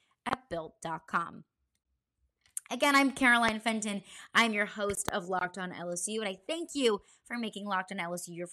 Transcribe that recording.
at built.com. Again, I'm Caroline Fenton. I'm your host of Locked On LSU, and I thank you for making Locked On LSU your